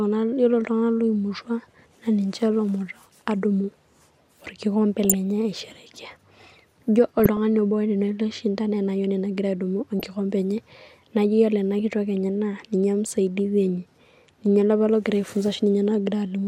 iltung'anak loimutua naa ninche apa oonoto aadumu oekikompe lenye aisherkea. Ino oltung'ani obo oishinda naa ena ayioni nagira adumu enkikompe enye naijo ore ena kitok enye naa ninye musaidisi enye, ninye nagira